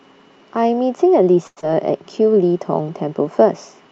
I'm meeting Elisa At Kiew Lee Tong Temple First